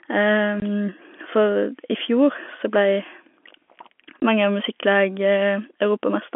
For d i fjor så blei Manger Musikklag Europamestere.